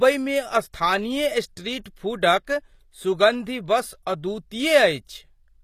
मुम्बईमे स्थानीय स्ट्रीट फूडक सुगन्धि बस अद्वितीय अछि!